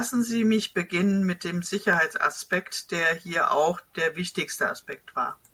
Lassen Sie mich beginnen mit dem Sicherheitsaspekt, der hier auch der wichtigste Aspekt war.